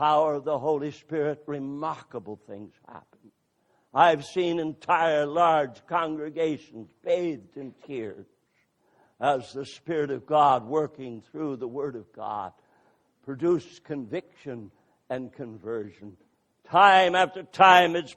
power of the Holy Spirit, remarkable things happened. I've seen entire large congregations bathed in tears as the Spirit of God working through the Word of God produces conviction and conversion. Time after time, it's